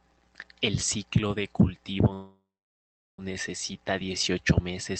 El ciclo de cultivo necesita dieciocho meses